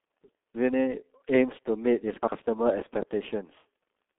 Rene aims to meet its customer expectations